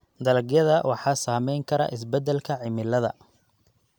Dalagyada waxaa saameyn kara isbeddelka cimilada.